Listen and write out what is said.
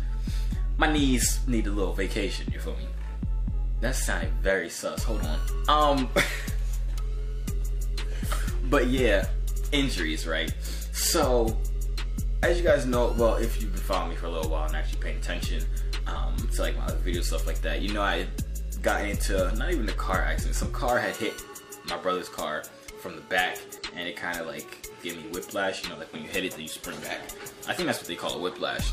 my knees need a little vacation. You feel me? That sounded very sus. Hold on. Um, but yeah, injuries, right? So, as you guys know, well, if you've been following me for a little while and actually paying attention um, to like my other videos, stuff like that, you know I got into not even a car accident. Some car had hit my brother's car from the back, and it kind of like gave me whiplash. You know, like when you hit it, then you spring back. I think that's what they call it, whiplash.